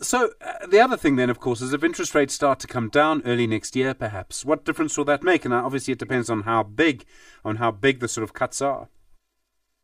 so uh, the other thing then, of course, is if interest rates start to come down early next year, perhaps, what difference will that make? And uh, obviously, it depends on how big, on how big the sort of cuts are.